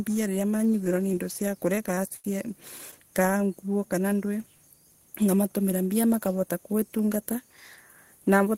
mbia, riria manyivirirwa ni indo cia kuria, kaa nguo kana nduii ngamatumira mbia makavota guitungata na mvote